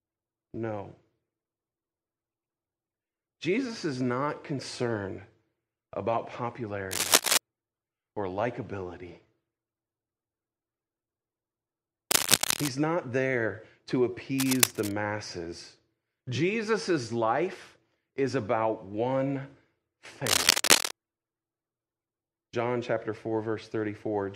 No. Jesus is not concerned about popularity or likability. He's not there to appease the masses. Jesus' life is about one thing. John chapter 4, verse 34